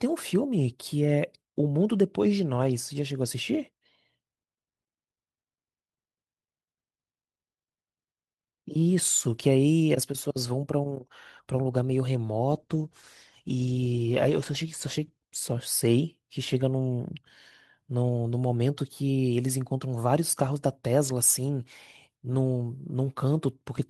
tem um filme que é O Mundo Depois de Nós. Você já chegou a assistir? Isso, que aí as pessoas vão pra um, para um lugar meio remoto e aí eu só achei, só achei, só sei que chega num No, no momento que eles encontram vários carros da Tesla, assim, num, num canto, porque